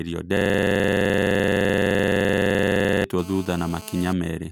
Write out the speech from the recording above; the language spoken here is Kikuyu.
Nderitu thutha na makinya merĩ